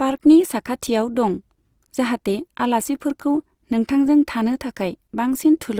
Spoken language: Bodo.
पार्कनि साखाथियाव दं, जाहाते आलासिफोरखौ नोंथांजों थानो थाखाय बांसिन